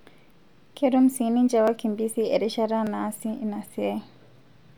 Ketum sininje wakimbisi erishata naaasi ina siaii